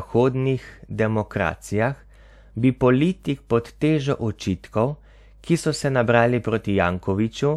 zahodnih demokracijah bi politik pod težo očitkov, ki so se nabrali proti Jankoviću,